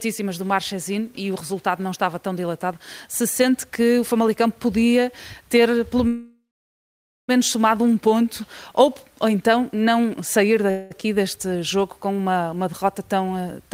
importantíssimas do Marchesin e o resultado não estava tão dilatado, se sente que o Famalicão podia ter pelo menos somado um ponto ou, ou então não sair daqui deste jogo com uma, uma derrota tão, eh,